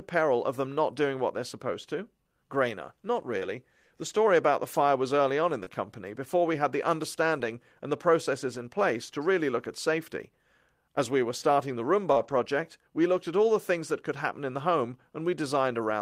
peril of them not doing what they're supposed to? Greiner. Not really. The story about the fire was early on in the company, before we had the understanding and the processes in place to really look at safety. As we were starting the Roomba project, we looked at all the things that could happen in the home and we designed around